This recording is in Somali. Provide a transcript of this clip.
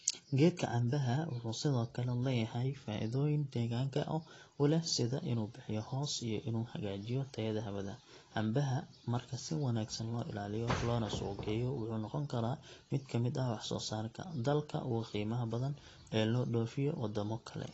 Geedka cambaha wuxuu sidoo kale leeyahay faa’iidooyin deegaanka u leh sida inuu bixiyaa hoos iyo inuu hagaajiyo tayada hawada. Cambaha marka si wanaagsan loo ilaaliyo loona suuq geeyo wuxuu noqon karaa mid kamid ah wax soo saarka dalka ugu qiimaha badan ee loo dhoofiyo waddamo kale.